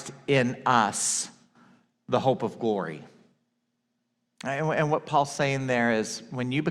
in us, the hope of glory. And what Paul's saying there is when you